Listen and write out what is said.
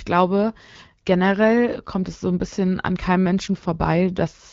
glaube, generell kommt es so ein bisschen an keinem Menschen vorbei, dass